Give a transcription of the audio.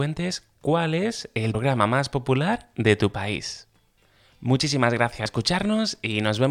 cuentes cuál es el programa más popular de tu país. Muchísimas gracias escucharnos y nos